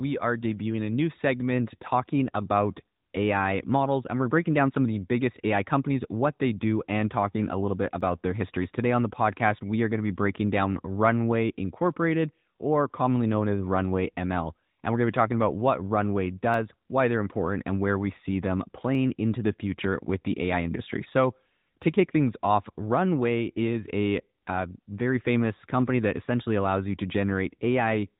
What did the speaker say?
we are debuting a new segment talking about AI models, and we're breaking down some of the biggest AI companies, what they do, and talking a little bit about their histories. Today on the podcast, we are going to be breaking down Runway Incorporated, or commonly known as Runway ML. And we're going to be talking about what Runway does, why they're important, and where we see them playing into the future with the AI industry. So, to kick things off, Runway is a, a very famous company that essentially allows you to generate AI